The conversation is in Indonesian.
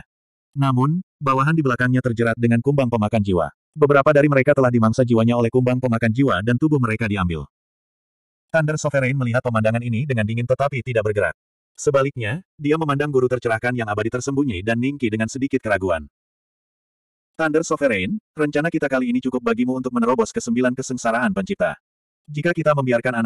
Namun, bawahan di belakangnya terjerat dengan kumbang pemakan jiwa. Beberapa dari mereka telah dimangsa jiwanya oleh kumbang pemakan jiwa dan tubuh mereka diambil. Thunder Sovereign melihat pemandangan ini dengan dingin tetapi tidak bergerak. Sebaliknya, dia memandang guru tercerahkan yang abadi tersembunyi dan Ningki dengan sedikit keraguan. Thunder Sovereign, rencana kita kali ini cukup bagimu untuk menerobos kesembilan kesengsaraan pencipta. Jika kita membiarkan anak